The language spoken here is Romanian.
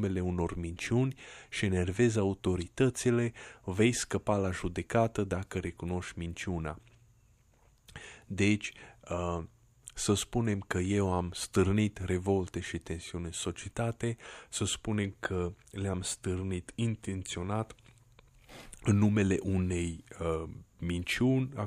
numele unor minciuni și enervezi autoritățile, vei scăpa la judecată dacă recunoști minciuna. Deci, uh, să spunem că eu am stârnit revolte și tensiuni în societate, să spunem că le-am stârnit intenționat în numele unei uh, minciuni,